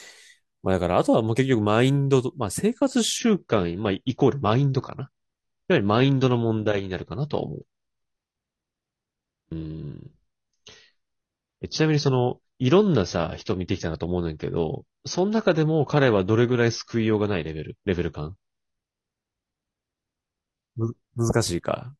まあだからあとはもう結局マインドと、まあ生活習慣、まあイコールマインドかな。やはりマインドの問題になるかなとは思う。うん。えちなみにその、いろんなさ、人見てきたなと思うねんけど、その中でも彼はどれぐらい救いようがないレベル、レベル感む難しいか。